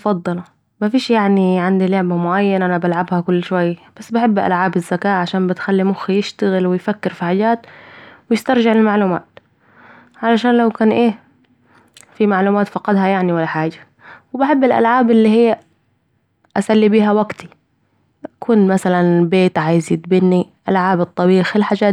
مفضله ما فيش يعني عندي لعبه معينه انااملعبها كل شويه بس بحب العاب الذكاء عشان بتخلي مخي يشتغل ويفكر في حاجات ويسترجع المعلومات علشان لو كان ايه ؟في معلومات فقدها يعني ولا حاجه ، و بحب الالعاب الي هي اسلي بيها وقتي ، تكون مثلاً بيت عايز يتبتي العاب الطبخ الحجات